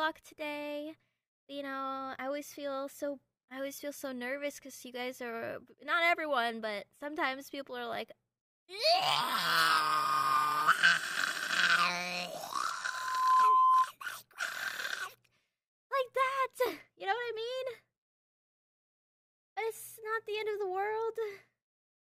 today. You know, I always feel so I always feel so nervous because you guys are not everyone, but sometimes people are like, like that. You know what I mean? But it's not the end of the world.